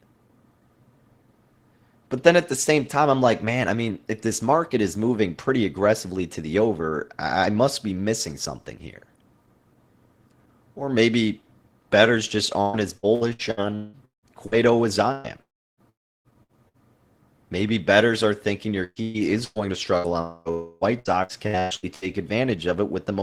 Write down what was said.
But then at the same time, I'm like, man, I mean, if this market is moving pretty aggressively to the over, I must be missing something here. Or maybe bettors just aren't as bullish on Cueto as I am. Maybe bettors are thinking your Urquidy is going to struggle on road, White Sox can actually take advantage of it with the